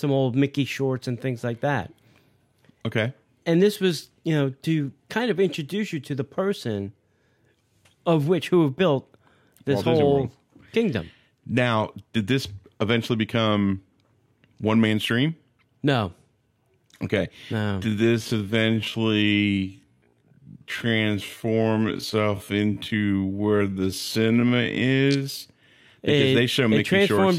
some old Mickey shorts and things like that. Okay. And this was, you know, to kind of introduce you to the person of which who have built this whole kingdom. Now, did this eventually become One Man's Dream? No. Okay. No. Did this eventually transform itself into where the cinema is? Because it, they show Mickey it transformed